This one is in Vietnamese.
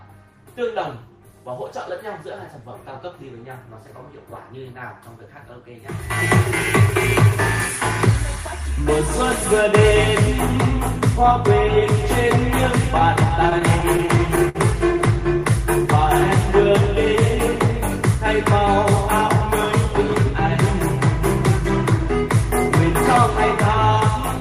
tương đồng và hỗ trợ lẫn nhau giữa hai sản phẩm cao cấp đi với nhau nó sẽ có một hiệu quả như thế nào trong việc hát karaoke nhé một suốt giờ đêm hoa về trên những bàn tay